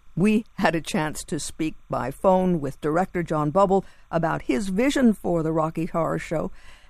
We had a chance to speak by phone with director John Bubble about his vision for the Rocky Horror Show